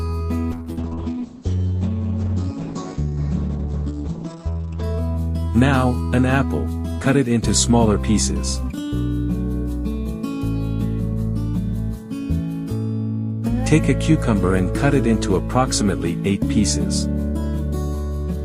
Now, an apple, cut it into smaller pieces. Take a cucumber and cut it into approximately 8 pieces.